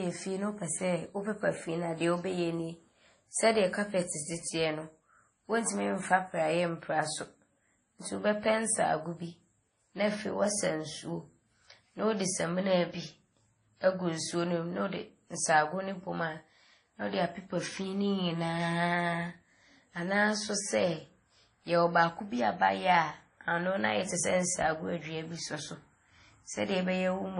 yɛ fii ne wopɛ sɛ wopepa fii no a, deɛ wobɛyɛ ni. Sɛdeɛ kapɛte si teɛ no, wɔntim mfa praeɛ mpra so nti wobɛpɛ nsaago bi ne afei woasa nsuo ne wode saminaa bi agu nsuo ne mu ne wode nsaago ne bɔ mu a, ne wode apepa fii ne nyinaa anaa so sɛ, yɛwɔ baako bi a bɛayɛ a ano no ayɛ te sɛ nsaago a dua bi wɔ so sɛdeɛ ɔbɛyɛ a wo mu